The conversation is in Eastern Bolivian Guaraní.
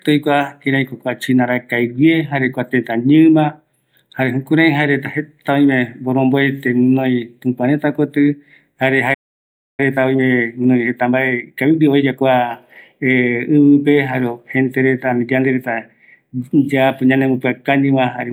jare tëtä ñima, jaeretra jeta oesauka kïraïko jae reta arakae guie oesauka jeko momoë, jaereta omboete yeye, iyɨpɨ reta oeya supeva, opaete